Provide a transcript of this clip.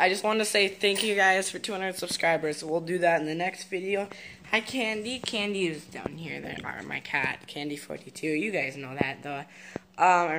I just wanted to say thank you guys for 200 subscribers. We'll do that in the next video. Hi, Candy. Candy is down here. There are my cat, Candy42. You guys know that though. Um, or